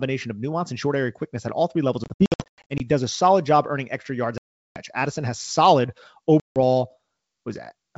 combination of nuance and short area quickness at all three levels of the field, and he does a solid job earning extra yards catch. Addison has solid overall, was that?